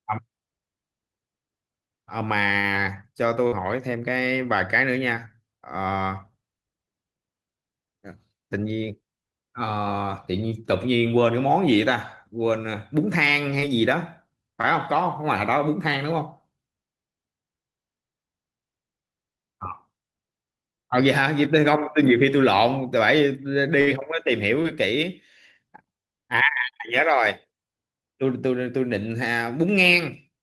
à, à mà cho tôi hỏi thêm cái vài cái nữa nha Ờ, tự nhiên ờ, tự nhiên tự nhiên quên cái món gì ta quên ờ, bún thang hay gì đó phải không có không ngoài đó bún thang đúng không ờ vậy hả vậy tôi không tôi nhiều khi tôi lộn tôi phải đi không có tìm hiểu kỹ à à, nhớ rồi tôi tôi tôi định à, bún ngang